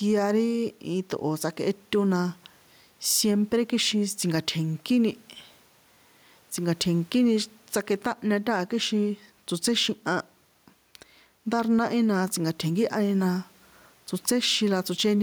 ri iṭꞌo̱ tsakꞌeto na, siempre kixin tsi̱nka̱tjie̱nkíni, tsi̱nka̱tjie̱nkíni tsakeṭahña táha kixin tsotséxinha, ndá nahi na tsi̱nka̱tjenkíhyani na tsotséxin la tsochenihi,